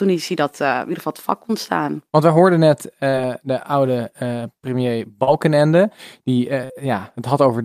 toen is hij dat, in ieder geval het vak ontstaan. Want we hoorden net de oude premier Balkenende. Die ja, het had over